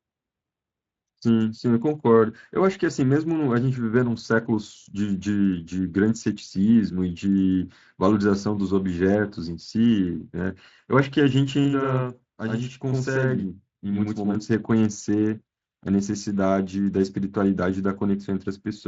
Sim, sim, eu concordo. Eu acho que assim, mesmo no- a gente vivendo um século de, de, de grande ceticismo e de valorização dos objetos em si, né? Eu acho que a gente ainda, a gente consegue, em muitos momentos, reconhecer a necessidade da espiritualidade e da conexão entre as pessoas.